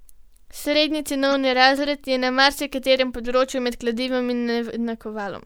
Srednji cenovni razred je na marsikaterem področju med kladivom in nakovalom.